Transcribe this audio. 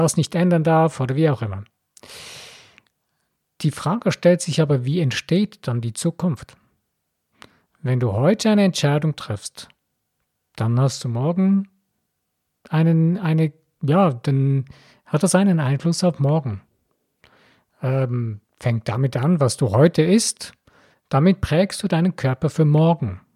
das nicht ändern darf oder wie auch immer. Die Frage stellt sich aber, wie entsteht dann die Zukunft? Wenn du heute eine Entscheidung triffst, dann hast du morgen einen, eine, ja, dann hat das einen Einfluss auf morgen. Ähm, fängt damit an, was du heute isst, damit prägst du deinen Körper für morgen.